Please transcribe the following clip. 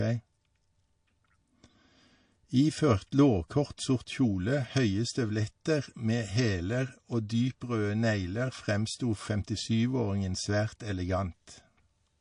Iført lårkort sort kjole, høye støvletter med hæler og dyprøde negler fremsto 57-åringen svært elegant.